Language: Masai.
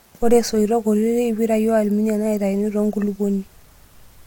Ore soitok kutiti, irpirai oo alminium neitayuni tenkulupuoni.